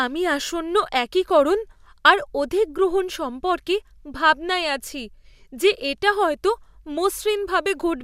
আমি আসন্ন একিকরণ আর অধিগ্রহণ সম্পর্কে ভাবনায় আছি যে এটা হয়তো মসৃণভাবে ঘটবে